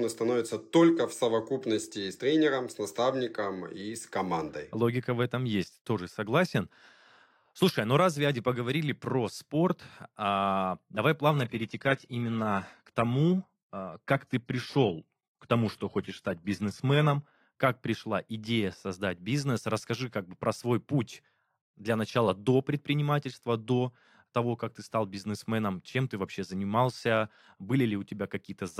становятся только в совокупности с тренером, с наставником и с командой. Логика в этом есть, тоже согласен. Слушай, а ну разве, Ади, поговорили про спорт, а, давай плавно перетекать именно к тому, а, как ты пришел к тому, что хочешь стать бизнесменом, как пришла идея создать бизнес. Расскажи как бы про свой путь для начала до предпринимательства, до того, как ты стал бизнесменом, чем ты вообще занимался, были ли у тебя какие-то